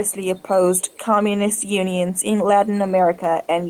opposed Communist unions in Latin America and